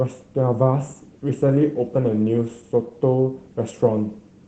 Gustavus recently opened a new soto restaurant